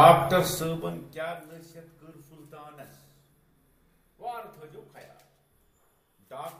doctor सबन क्या नसीहत कर सुल्तानस वार थो ख्याल ڈاکٹر